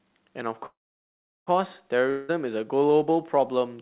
and of course terrorism is a global problem